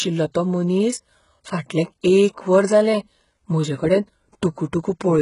आशिल्लो तो मनीस फाटलें एक वर जालें म्हजेकडेन टुकुटुकू